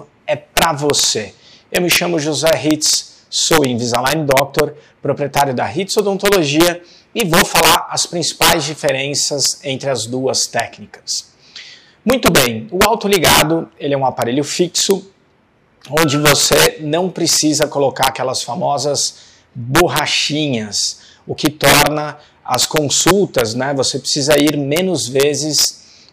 é para você. Eu me chamo José Ritz, sou Invisalign Doctor, proprietário da Ritz Odontologia e vou falar as principais diferenças entre as duas técnicas. Muito bem, o ligado ele é um aparelho fixo onde você não precisa colocar aquelas famosas borrachinhas, o que torna as consultas, né? Você precisa ir menos vezes